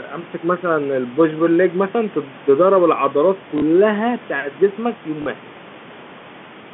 امسك مثلا البوش بول ليج مثلا تد- تدرب العضلات كلها بتاعت جسمك في يوم واحد